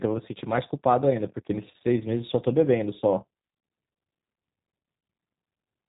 eu vou me sentir mais culpado ainda, porque nesses três meses eu só tô bebendo só.